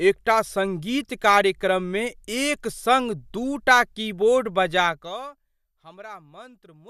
एकटा सङ्गीत कार्यक्रममे एक सङ्ग दूटा कीबोर्ड बजा कऽ हमरा मन्त्रमुग्ध